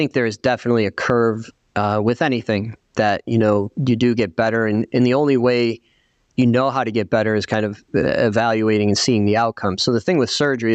think there is definitely a curve uh, with anything that you know you do get better, and, and the only way you know how to get better is kind of uh, evaluating and seeing the outcome. So the thing with surgery